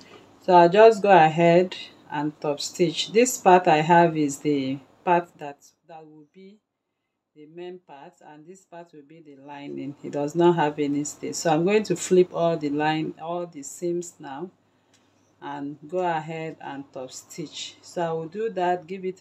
so I'll just go ahead and top stitch this part i have is the part that that will be the main part and this part will be the lining it does not have any stitch so i'm going to flip all the line all the seams now and go ahead and top stitch so i will do that give it